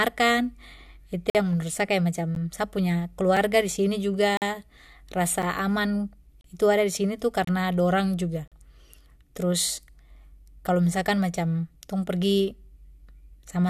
mendengarkan itu yang menurut sa macam sa punya kluarga disini juga rasa aman itu ada disini juga itu karna dorang juga trus kalo misalkan macam tong pergi sama